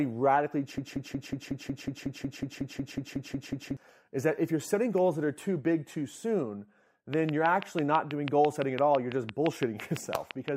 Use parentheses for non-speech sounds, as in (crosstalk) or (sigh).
radically change is that if you're setting goals that are too big too soon, then you're actually not doing goal setting at all. You're just bullshitting (laughs) yourself because